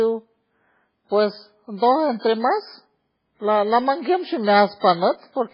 pues doj entre mas la- lamanguien shimeajs panüt porque